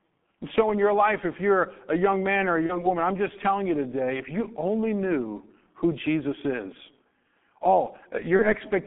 And so, in your life, if you're a young man or a woman, I'm just telling you today if you only knew who Jesus is, oh, your